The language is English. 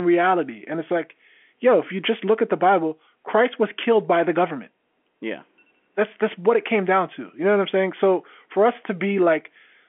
reality, and it's like, yo, if you just look at the Bible, Christ was killed by the government. Yeah. That's that's what it came down to. You know what I'm saying? So for us to be like